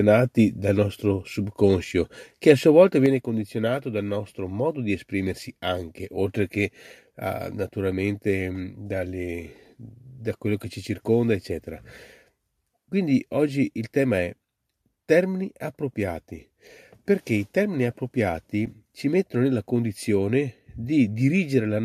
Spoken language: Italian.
condizionati dal nostro subconscio, che a sua volta viene condizionato dal nostro modo di esprimersi anche, oltre che uh, naturalmente mm, dalle, da quello che ci circonda, eccetera. Quindi oggi il tema è termini appropriati, perché i termini appropriati ci mettono nella condizione di dirigere la